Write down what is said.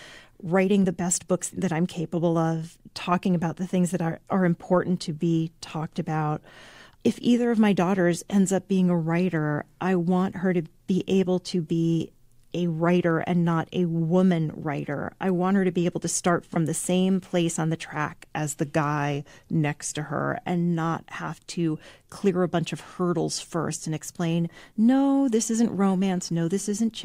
writing the best books that I'm capable of, talking about the things that are, are important to be talked about. If either of my daughters ends up being a writer, I want her to be able to be a writer and not a woman writer. I want her to be able to start from the same place on the track as the guy next to her and not have to clear a bunch of hurdles first and explain, no, this isn't romance. No, this isn't